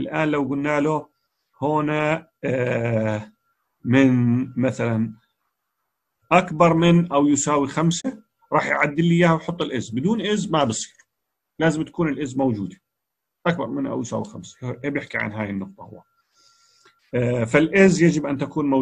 الان لو قلنا له هنا آه، من مثلا اكبر من او يساوي خمسه راح يعدل لي اياها ويحط الاز بدون از ما بصير لازم تكون الاز موجوده اكبر من او يساوي خمسه بيحكي عن هاي النقطه هو آه، فالاز يجب ان تكون